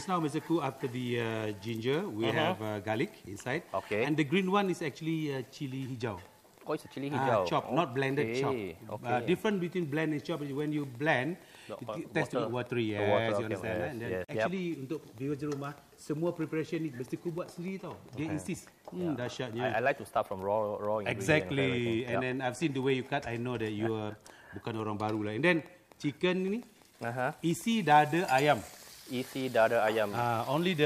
now Mr. Khoo after the uh, ginger, we mm-hmm. uh -huh. have garlic inside. Okay. And the green one is actually uh, chili hijau. Oh, it's a chili ah, hijau. Uh, chop, okay. not blended chop. Okay. Uh, different between blend and chop is when you blend, it tastes to be watery. Yes, water, you okay, understand? Yes. Eh? And then yep. Actually, yep. untuk viewers di rumah, semua preparation ni mesti aku buat sendiri tau. Dia okay. insist. Hmm, yeah. Hmm, dahsyatnya. I, I like to start from raw, raw ingredients. Exactly. And, and yep. then I've seen the way you cut, I know that you are bukan orang baru lah. And then, chicken ni, uh -huh. isi dada ayam. isi dada ayam. Uh, only